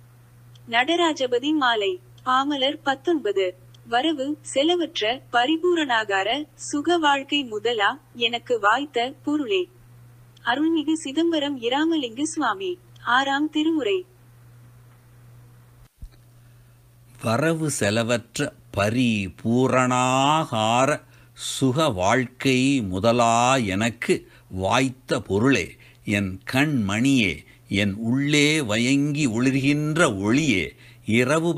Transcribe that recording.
நடராஜபதி மாலை பாமலர் பத்தொன்பது வரவு செலவற்ற பரிபூரணாகார சுக வாழ்க்கை முதலா எனக்கு வாய்த்த பொருளே அருள்மிகு சிதம்பரம் இராமலிங்க சுவாமி ஆறாம் திருமுறை வரவு செலவற்ற பரிபூரணாகார சுக வாழ்க்கை முதலா எனக்கு வாய்த்த பொருளே என் கண்மணியே என் உள்ளே வயங்கி ஒளிர்கின்ற ஒளியே இரவு